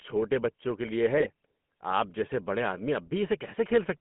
چھوٹے بچوں کے لیے ہے۔ آپ جیسے بڑے آدمی اب بھی اسے کیسے کھیل سکتے